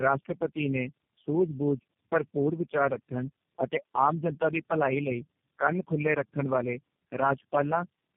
ਰਾਸ਼ਟਰਪਤੀ ਨੇ ਸੂਝ-ਬੂਝ ਭਰਪੂਰ ਵਿਚਾਰ ਰੱਖਣ ਅਤੇ ਆਮ ਜਨਤਾ ਦੀ ਭਲਾਈ ਲਈ ਕੰਨ ਖੁੱਲ੍ਹੇ ਰੱਖਣ ਵਾਲੇ ਰਾਜਪਾਲਾਂ